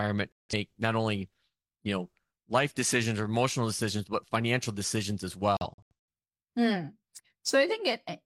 environment make not only, you know, life decisions or emotional decisions, but financial decisions as well? Hmm. So I think it,